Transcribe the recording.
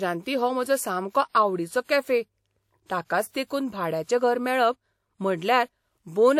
विश्रांती हो म्हजो सामको आवडिचो कॅफे. ताकाच तेंकून भाड्याचें घर मेळप म्हटल्यार बोनस